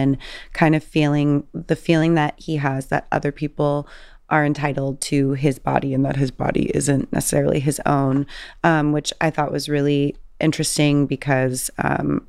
in, kind of feeling the feeling that he has that other people are entitled to his body and that his body isn't necessarily his own, um, which I thought was really interesting because um,